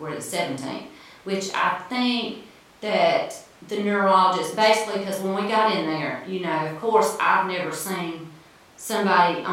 the 17th, which I think that the neurologist basically because when we got in there, you know, of course I've never seen somebody on